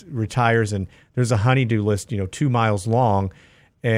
retires and there's a honeydew list, you know, two miles long. And,